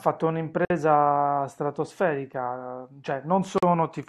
fatto un'impresa stratosferica, cioè non sono